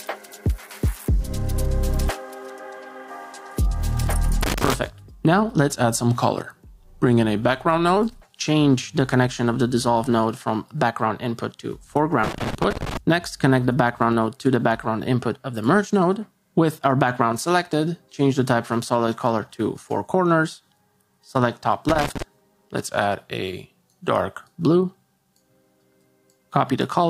Perfect. Now let's add some color bring in a background node, change the connection of the dissolve node from background input to foreground input. Next, connect the background node to the background input of the merge node. With our background selected, change the type from solid color to four corners. Select top left. Let's add a dark blue. Copy the